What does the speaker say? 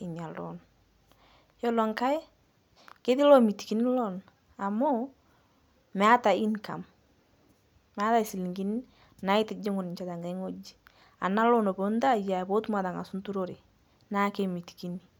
Ina loan, iyiolo nkae, ketii iloomotikini loan amu meeta income meetae isikinkini naitijing'u ninche tene wueji, ena loan epuonu ninche ayiaya pee etum aatang'asu nturore neeku kemitikini.